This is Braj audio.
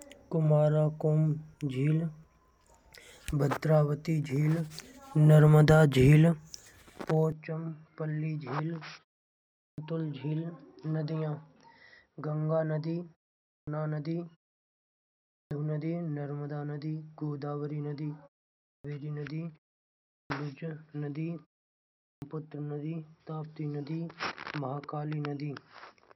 कुमारोमती झील, भद्रावती झील, नर्मदा झील, संतुलित झील। नदियाँ, यमुना नदी, गोदावरी नदी, सतलुज नदी, ब्रह्मपुत्र नदी, ताप्ती नदी, महाकाली नदी।